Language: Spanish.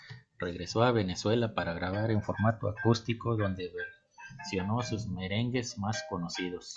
Regresó a Venezuela para grabar en formato acústico, donde versionó sus merengues más conocidos.